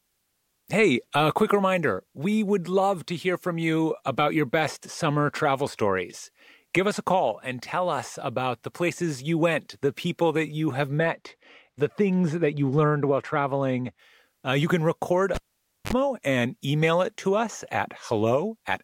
Hey, a quick reminder we would love to hear from you about your best summer travel stories. Give us a call and tell us about the places you went, the people that you have met, the things that you learned while traveling. Uh, you can record a memo and email it to us at hello at